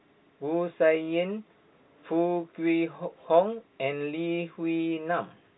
Wu Tsai Yen Foo Kwee Horng and Lee Wee Nam